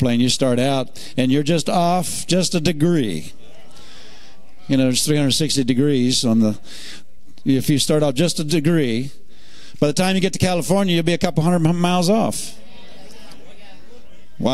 you start out and you're just off just a degree. You know, it's 360 degrees on the. If you start off just a degree, by the time you get to California, you'll be a couple hundred miles off.